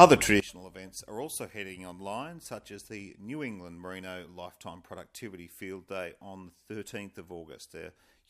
other traditional events are also heading online, such as the New England Merino Lifetime Productivity Field Day on the 13th of August. A